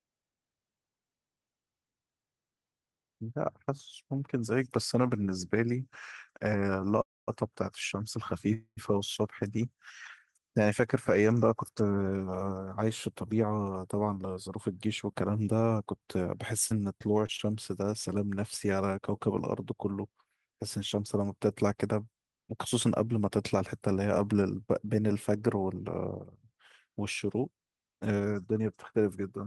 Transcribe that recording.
لا حاسس ممكن زيك بس أنا بالنسبة لي آه، اللقطة بتاعت الشمس الخفيفة والصبح دي يعني فاكر في أيام بقى كنت آه، عايش في الطبيعة طبعا لظروف الجيش والكلام ده كنت بحس إن طلوع الشمس ده سلام نفسي على كوكب الأرض كله بحس إن الشمس لما بتطلع كده وخصوصا قبل ما تطلع الحتة اللي هي قبل ال- بين الفجر وال- والشروق آه، الدنيا بتختلف جدا